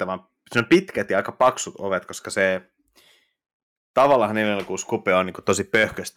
se on pitkät ja aika paksut ovet, koska se tavallaan 46 kupe on niin tosi pöhkös